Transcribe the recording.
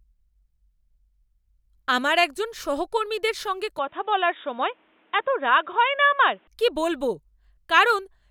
আমার একজন সহকর্মীদের সঙ্গে কথা বলার সময় এতো রাগ হয় না আমার কী বলব, কারণ